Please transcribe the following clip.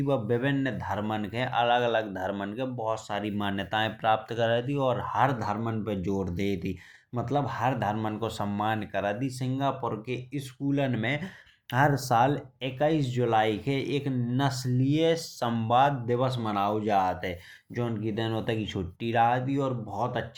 बा विभिन्नया धरमन के अलग अलग धरमन के बहुत सारी मान्यातायें प्राप्त करत। ही और हर धरमन पे जोर देते ही मतलब हर धरमन को सम्मान करत ही। सिंगापुर के स्कूलन में हर साल इक्कीस जुलाई के एक नस्लीय सब्दव दिवस मनाओ जात है। जोन की दिन उतते की छुट्टी रहत ही और बहुत अच्छे